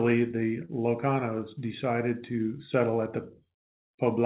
the Ilocanos decided to settle at the